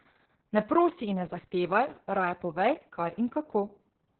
Ne prosi in ne zahtevaj, raje povej, kaj in kako.